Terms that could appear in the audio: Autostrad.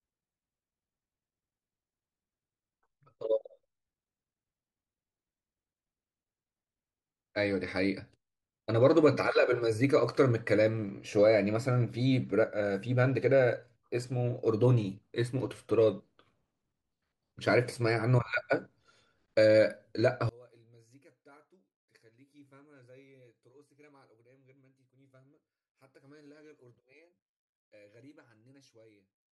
ايوه دي حقيقة انا برضو بتعلق بالمزيكا اكتر من الكلام شوية يعني مثلا في بر... آه، في باند كده اسمه اردني اسمه اوتوستراد مش عارف تسمعي عنه ولا لا آه لا هو المزيكا بتاعته تخليكي فاهمة زي ترقصي كده مع الأغنية من غير ما انت تكوني فاهمة حتى كمان اللهجة الأردنية آه غريبة عننا شوية